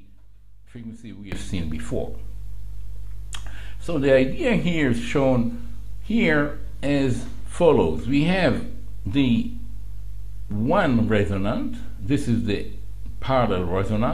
frequency we have seen before. So the idea here is shown here as follows. We have the one resonant, this is the parallel resonant,